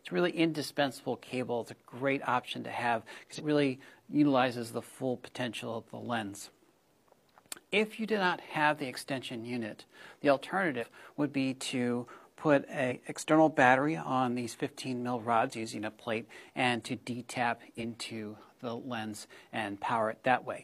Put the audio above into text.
It's a really indispensable cable. It's a great option to have because really utilizes the full potential of the lens. If you do not have the extension unit, the alternative would be to put a external battery on these 15 mil rods using a plate and to detap into the lens and power it that way.